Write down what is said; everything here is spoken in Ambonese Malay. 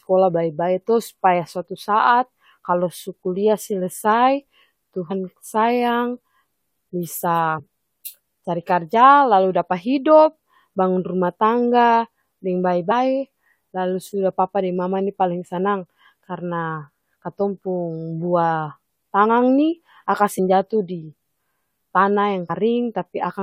skola bae-bae to supaya suatu saat kalu su kulia selesai tuhan sayang bisa cari karja lalu dapa hidop bangun ruma tangga deng bae-bae lalu suda papa deng mama ini paleng sanang karna katong pung bua tangang nih akang seng jato di tana yang karing tapi akang